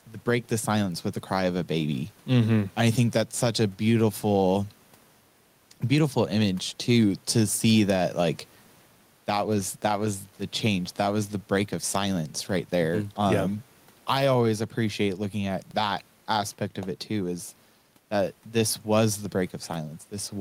break the silence with the cry of a baby. Mm-hmm. I think that's such a beautiful, beautiful image too to see that like that was that was the change that was the break of silence right there. Mm-hmm. Um, yeah. I always appreciate looking at that aspect of it too is that this was the break of silence. This